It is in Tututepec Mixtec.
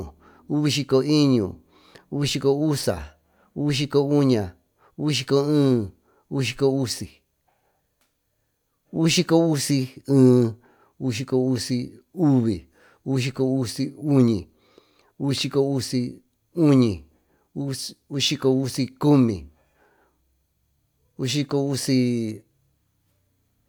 uvisyhicoiñu, uvisyhicousa, uvisyhicouña, uvisyhicocumi, uvisyhicousi, uvisyhicousie. uvisyhicousiuni, uvisyhicousiuñi, uvisyhicocumi, uvisyhicousioho. uvisyhicousiyñu, uvisyhicousiuña, uvisyhicousie, uñisyico. uñisyicoe, uñisyicouvi, uñisyicouñi, uñisyicoohoo,